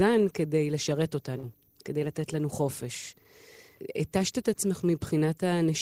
כדי לשרת אותנו, כדי לתת לנו חופש. התשת את עצמך מבחינת הנשימה,